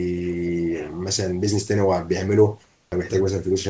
مثلا بيزنس تاني هو بيعمله فمحتاج مثلا فلوس عشان